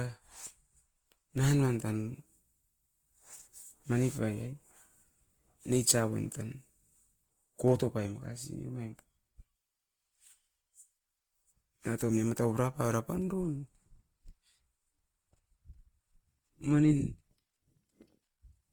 nanuan tan. Mani pai ai neitsa uam tan, kotopai makasin omain, niat omia matau burapa rapan don manin